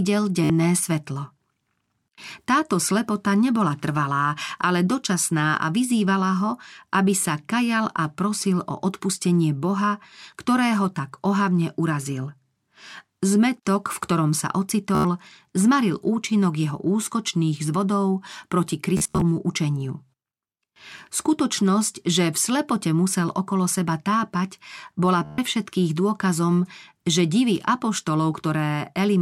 nevidel denné svetlo. Táto slepota nebola trvalá, ale dočasná a vyzývala ho, aby sa kajal a prosil o odpustenie Boha, ktorého tak ohavne urazil. Zmetok, v ktorom sa ocitol, zmaril účinok jeho úskočných zvodov proti Kristovmu učeniu. Skutočnosť, že v slepote musel okolo seba tápať, bola pre všetkých dôkazom, že divy apoštolov, ktoré Elimas